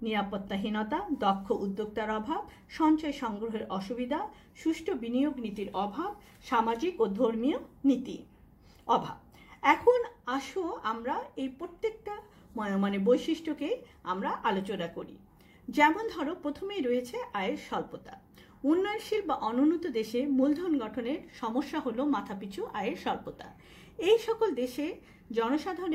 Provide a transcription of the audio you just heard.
নিরাপত্তাহীনতা দক্ষ উদ্যোক্তার অভাব সঞ্চয় সংগ্রহের অসুবিধা সুষ্ঠু বিনিয়োগ নীতির অভাব সামাজিক ও ধর্মীয় নীতি অভাব এখন আসো আমরা এই প্রত্যেকটা মানে বৈশিষ্ট্যকে আমরা আলোচনা করি যেমন ধরো প্রথমেই রয়েছে আয়ের স্বল্পতা উন্নয়নশীল বা অনুন্নত দেশে মূলধন গঠনের সমস্যা হল মাথাপিছু আয়ের স্বল্পতা এই সকল দেশে জনসাধারণের